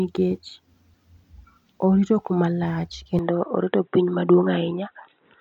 nekech orito kuma lach, kenmdo orito piny maduong' ahinya.